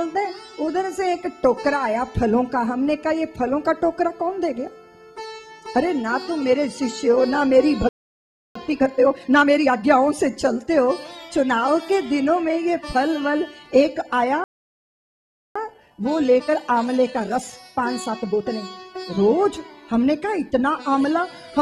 चलता है उधर से एक टोकरा आया फलों का हमने कहा ये फलों का टोकरा कौन दे गया अरे ना तुम तो मेरे शिष्य हो ना मेरी भक्ति करते हो ना मेरी आज्ञाओं से चलते हो चुनाव के दिनों में ये फल वल एक आया वो लेकर आमले का रस पांच सात बोतलें रोज हमने कहा इतना आमला